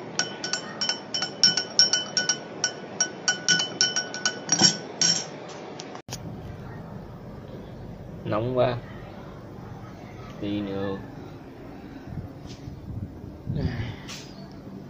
nóng quá tí nữa